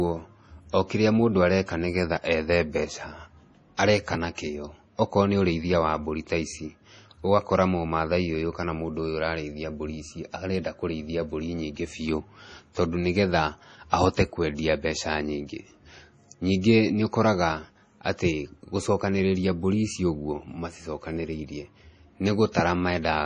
okĩrĩa mũndũ areka nĩgetha ethe mbeca areka na kĩoo, okorwo nĩ ũreithia wa mbũri ta ici. ũgakora mũmaathai ũyũ, kana mũndũ ũyũ ũrareithia mbũri ici arenda kũreithia mbũri nyingĩ biu tondũ nĩgetha ahote kwendia mbeca nyingĩ. Nyingĩ nĩ ũkoraga atĩ gũcokanĩrĩria mbũri ici ũguo macicokanĩrĩirie, nĩ gũtara mendaga